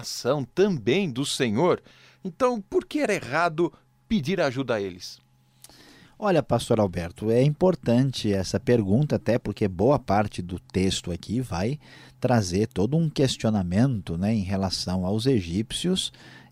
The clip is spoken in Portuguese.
nação também do Senhor. Então, por que era errado pedir ajuda a eles? Olha, pastor Alberto, é importante essa pergunta, até porque boa parte do texto aqui vai trazer todo um questionamento né, em relação aos egípcios